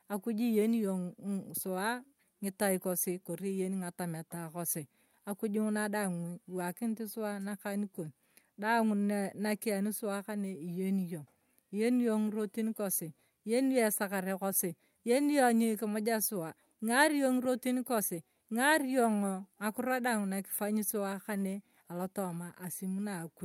akuj iyeni yong suwa ng’itai kosi ori iyeni ng’atameta kosi akuju ng’una daangu kiwakinit suwa nakan kon daana nyuna kiyani suwa kane iyeni yong, iyeni yong ng’irotin kosi, iyeni yong esakane kosi, iyeni nikamuja suwa, ing’ari yong ng’irotin kosi, ing’ari yong’o ng’akiro daang nakifanyi suwa kane alotooma asim na akoj